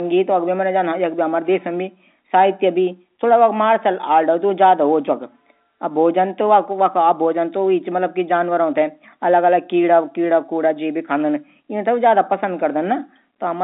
तुमन मेथे बोली छाई की क्वी जगह बथा अचछी जगह मिन तुमकुन बोली छाई सहसत्रधारा या शिमला जा घुमण कुने और छुट्टी बिताणु कु तू हमरू